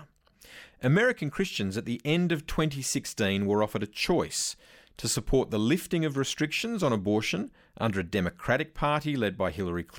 American Christians at the end of 2016 were offered a choice to support the lifting of restrictions on abortion under a Democratic Party led by Hillary